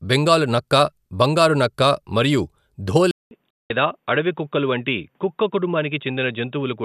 బెంగాల్ నక్క, బంగారు నక్క, మరియు ధోలే లేదా అడవి కుక్కలు వంటి కుక్క కుటుంబానికి చెందిన జంతువులు